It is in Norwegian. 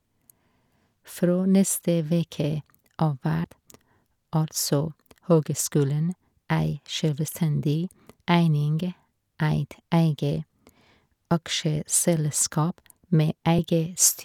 Frå neste veke av vert altså høgskulen ei sjølvstendig eining, eit eige aksjeselskap med eige